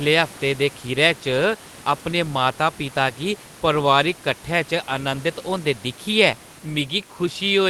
हफ्ते दे खीरै च अपने माता पिता गी परोआरिक कट्ठै च आनंदत होंदे दिक्खियै मिगी खुशी